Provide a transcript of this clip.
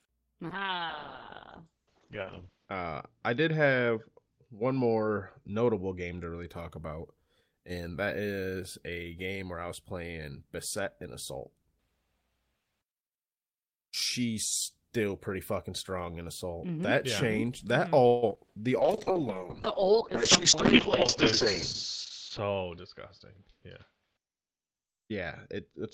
Ah. Got him. Uh, I did have one more notable game to really talk about, and that is a game where I was playing Beset and Assault. She's still pretty fucking strong in Assault. Mm-hmm. That yeah. changed. That mm-hmm. alt, the alt alone. The alt is right? so She still plays the, the same. So disgusting. Yeah. Yeah, it, it's